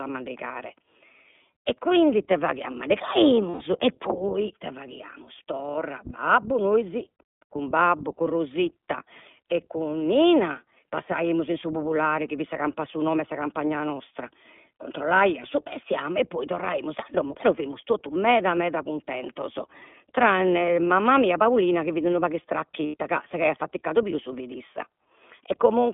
a mandigare, e quindi ite faghiamus, mandigaimus e poi ite faghiamus, torra, babbu nois, cun babbu, cun Rosita, e cun Nina passaimus in su Pubulare, chi fit sa su nome 'e sa campagna nostra, controllaiat su bestiamine e poi torraimus a domo, però fimus totu meda meda cuntentos, tranne mamma mia Paulina chi fit unu pagu istracchitta, ca sa chi aiat fatigadu pius fit issa, e comunque